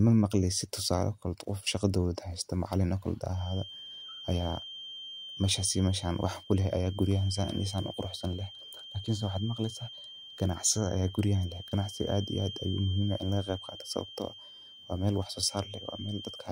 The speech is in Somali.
Mamaqleysid tusaale qof shaqa doowlad haysta macalin haahaadho aya meshas iyo meshan wax kuleh aya guriyahan san iyo san uqurxsan leh, lakin se waxaa maqleysa ganacsadha ayaa guriyahan leh. ganacsiga aad iyo aad ayu muhiim uyahy sawabtoo ah waa meel wax sosaar le waa mel dadka